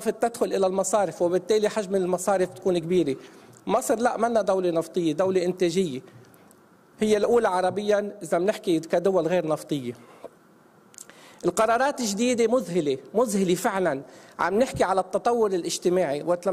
تدخل إلى المصارف وبالتالي حجم المصارف تكون كبيرة مصر لا منا دولة نفطية دولة إنتاجية هي الأولى عربيا إذا بنحكي كدول غير نفطية القرارات الجديدة مذهلة مذهلة فعلا عم نحكي على التطور الاجتماعي وقت لما